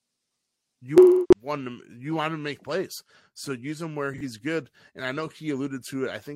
you want him one, you want him to make plays. So use him where he's good. And I know he alluded to it. I think